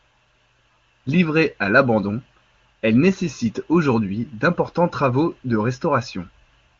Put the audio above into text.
Livrée à l’abandon, elle nécessite aujourd’hui d’importants travaux de restauration.